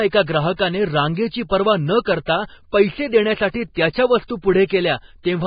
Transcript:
एका ग्राहकाने रांगेची पर्वा न करता पैसे देण्यासाठी त्याच्या वस्तू पुढे केल्या तेव्हा